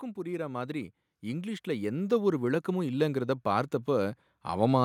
புரியற மாதிரி இங்கிலீஷ்ல எந்த ஒரு விளக்கமும் இல்லங்கறத பார்த்தப்ப அவமானமா